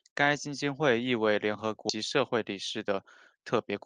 该基金会亦为联合国及社会理事会的特别